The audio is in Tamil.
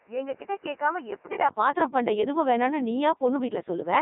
எங்ககிட்ட கேக்காம எப்படிடா பாத்திரம் பண்டம் எதுவும் வேணாம்னு நீயா பொண்ணு வீட்ல சொல்லுவ?